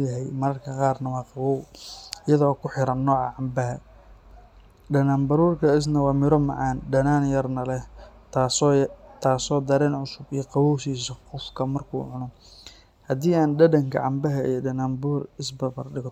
yahay, mararka qaarna waa qabow, iyadoo ku xiran nooca cambeha. Dhanaanbaruurka isna waa miro macaan, dhanaan yarna leh, taasoo dareen cusub iyo qabow siisa qofka marka uu cuno. Haddii aan dhadhanka cambe iyo dhanaanbaruur isbarbar dhigno